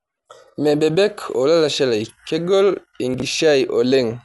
Mebebek olalashe lai kegol enkishiia oleng.